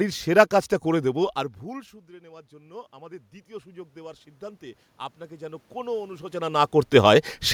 গাড়ির সেরা কাজটা করে দেব আর ভুল শুধরে নেওয়ার জন্য আমাদের দ্বিতীয় সুযোগ দেওয়ার সিদ্ধান্তে আপনাকে যেন কোনও অনুশোচনা না করতে হয়